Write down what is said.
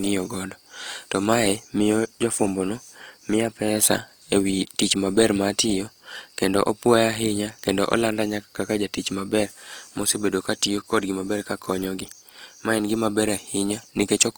ang'iyo godo. To mae miyo jafwambo no miya pesa ewi tich maber ma atiyo, kendo opuoya ahinya kendo olanda kaka jatich maber mosebedo ka tiyo kodgi maber ka konyo gi. Ma en gima ber ahinya nikech